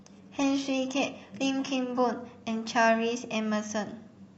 Heng Swee Keat Lim Kim Boon and Charles Emmerson